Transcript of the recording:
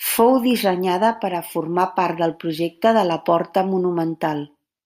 Fou dissenyada per a formar part del projecte de la porta monumental.